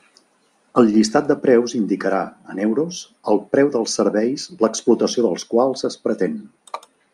El llistat de preus indicarà, en euros, el preu dels serveis l'explotació dels quals es pretén.